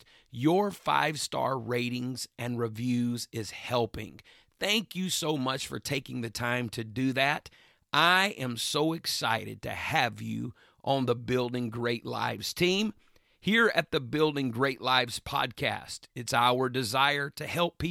Your five-star ratings and reviews is helping. Thank you so much for taking the time to do that. I am so excited to have you on the Building Great Lives team. Here at the Building Great Lives podcast, it's our desire to help